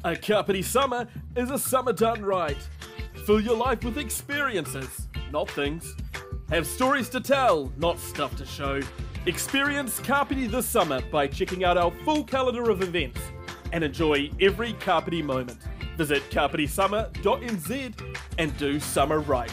A Kāpiti summer is a summer done right. Fill your life with experiences, not things. Have stories to tell, not stuff to show. Experience Kāpiti this summer by checking out our full calendar of events and enjoy every Kāpiti moment. Visit kapitisummer.nz and do summer right.